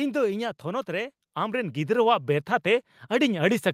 ᱤᱧ ᱫᱚ ᱤᱧᱟᱜ ᱛᱷᱚᱱᱚᱛ ᱨᱮ ᱟᱢᱨᱮᱱ ᱜᱤᱫᱽᱨᱟᱹᱣᱟᱜ ᱵᱮᱵᱷᱟᱨᱛᱮ ᱟᱹᱰᱤᱧ ᱟᱹᱲᱤᱥ